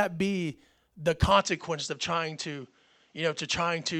that be the consequence of trying to, you know, to trying to